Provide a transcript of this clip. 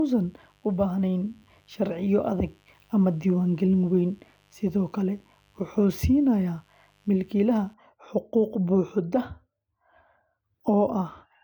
uusan u baahnayn sharciyo adag ama diiwaangelin weyn, sidoo kale wuxuu siinayaa milkiilaha xuquuq buuxda oo ah